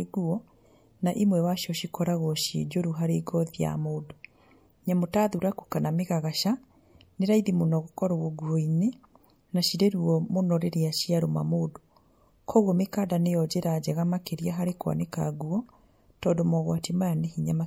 nguo, na imwe wacio cikoragwo ciĩ njũru harĩ ngothi ya mũndũ. Nyamũ ta thuraku kana mĩgagaca nĩ raithi mũno gũkorwo nguo-inĩ, na cirĩ ruo mũno rĩrĩa ciarũma mũndũ. Koguo mĩkanda nĩyo njĩra njega makĩria harĩ kwanĩka nguo, tondũ mogwati maya nĩ hinya